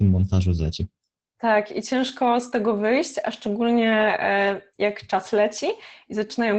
tym montażu zleci. Tak, i ciężko z tego wyjść, a szczególnie e, jak czas leci i zaczynają